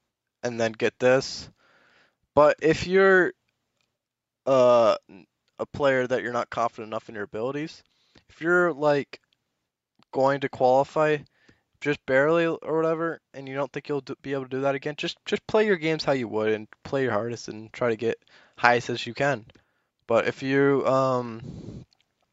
and then get this. But if you're uh, a player that you're not confident enough in your abilities, if you're like going to qualify just barely or whatever, and you don't think you'll do, be able to do that again, just just play your games how you would and play your hardest and try to get highest as you can. But if you um